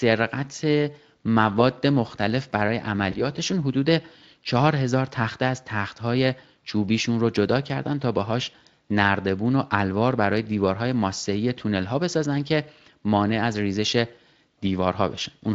سرقت مواد مختلف برای عملیاتشون حدود 4000 تخته از تختهای چوبیشون رو جدا کردن تا باهاش نردبون و الوار برای دیوارهای ماسه‌ای تونل بسازن که مانع از ریزش دیوارها بشن